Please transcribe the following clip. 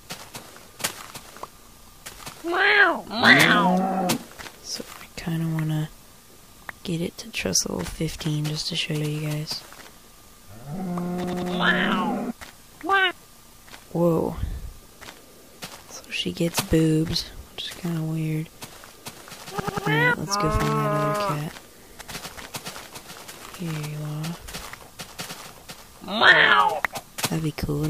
the So I kind of want to get it to trust level 15 just to show you guys. Whoa. So she gets boobs. Which is kind of weird. Alright, let's go find that other cat. Here you are. Meow. That'd be cool.